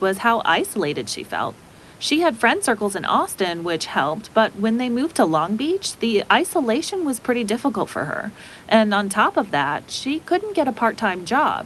was how isolated she felt. She had friend circles in Austin, which helped, but when they moved to Long Beach, the isolation was pretty difficult for her. And on top of that, she couldn't get a part time job.